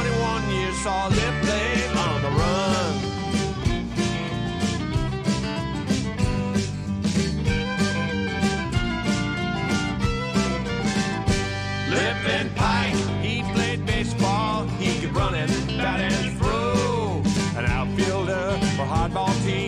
21 years saw